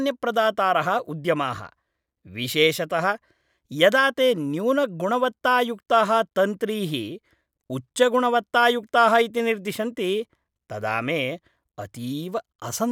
प्राधान्यप्रदातारः उद्यमाः, विशेषतः यदा ते न्यूनगुणवत्तायुक्ताः तन्त्रीः उच्चगुणवत्तायुक्ताः इति निर्दिशन्ति, तदा मे अतीव